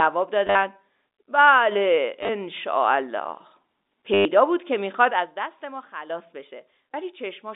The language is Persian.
جواب دادن بله الله پیدا بود که میخواد از دست ما خلاص بشه ولی چشماشو